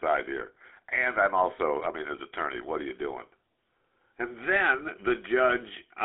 side here. And I'm also, I mean, as attorney, what are you doing? And then the judge